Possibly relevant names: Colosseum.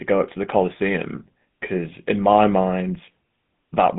go up to the Colosseum because in my mind that